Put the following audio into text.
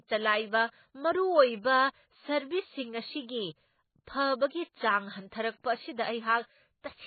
ꯆꯂꯥꯏꯕ ꯃꯔꯨꯑꯣꯏꯕ ꯁꯔꯕꯤꯁꯁꯤꯡ ꯑꯁꯤꯒꯤ ꯐꯕꯒꯤ ꯆꯥꯡ ꯍꯟꯊꯔꯛꯄ ꯑꯁꯤꯗ ꯑꯩꯍꯥꯛ